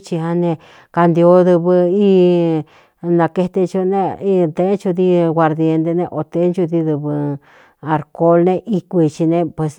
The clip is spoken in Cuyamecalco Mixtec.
chi án ne kantio dɨvɨ nakaete o e taé chudíi guardiente ne o tēé nchudí dɨvɨ arcol ne íkui xi ne pesn